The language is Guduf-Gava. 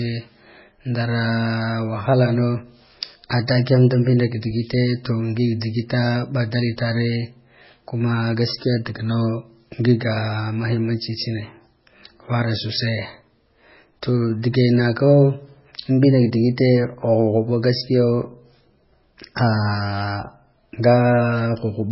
ndara wahalano ada kiyamda mbina digite to ngig digite ɓadal itare kuma gaskiga digno nga muhimantsi tsine whara sosaiye to dige nako mbina ka digite ghu bghuɓa gaskiya ah nga ghubghuban